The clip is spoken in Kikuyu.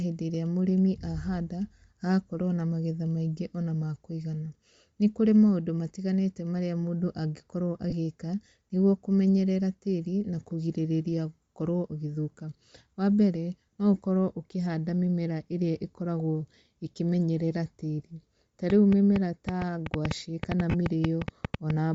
hĩndĩ ĩrĩa mũrĩmi ahanda, agakorwo na magetha maingĩ ona ma kũigana. Nĩ kũrĩ maũndũ matiganĩte marĩa mũndũ angĩkorwo agĩĩka, nĩguo kũmenyerera tĩĩri, na kũgirĩrĩria gũkorwo ũgĩthũka. Wa mbere, no ũkorwo ũkĩhanda mĩmera ĩrĩa ĩkoragwo ĩkĩmenyerera tĩĩri. Ta rĩu mĩmera ta ngwacĩ kana mĩrĩĩo, ona